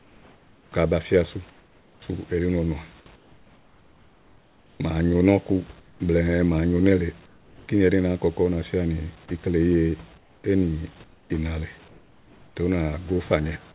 kàába fía sú. sú elí ú no nòà màa nyo nɔ̀ku blɛ̀ɛ màa nyo nélèe, kíni ɛɖí nàáa kɔkɔ ú náa fía nì ikle èé ye éènìna lèe tè ú nà posà nyoà